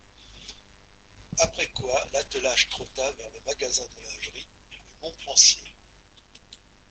Après quoi, l'attelage trotta vers le magasin de lingerie, rue Montpensier.